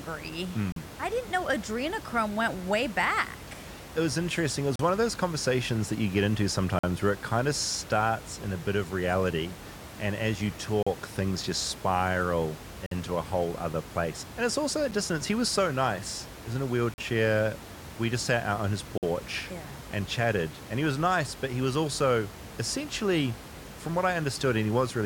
angry. Mm. I didn't know adrenochrome went way back. It was interesting. It was one of those conversations that you get into sometimes where it kind of starts in a bit of reality. And as you talk, things just spiral into a whole other place. And it's also a dissonance. He was so nice. He's in a wheelchair. We just sat out on his porch yeah. and chatted. And he was nice, but he was also essentially, from what I understood, and he was really